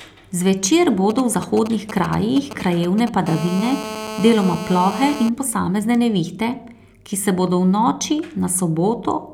Zvečer bodo v zahodnih krajih krajevne padavine, deloma plohe in posamezne nevihte, ki se bodo v noči na soboto